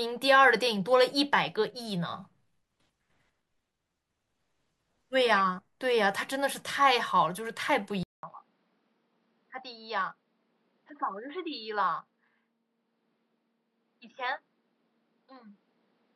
名第二的电影多了一百个亿呢。对呀，对呀，它真的是太好了，就是太不一样了。它第一呀，它早就是第一了，以前。嗯。